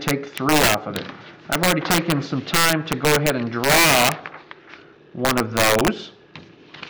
take 3 off of it. I've already taken some time to go ahead and draw one of those